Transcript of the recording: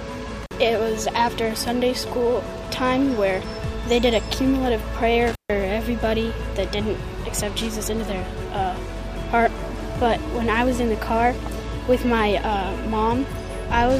it was after Sunday school time where they did a cumulative prayer everybody that didn't accept Jesus into their uh, heart. But when I was in the car with my uh, mom, I was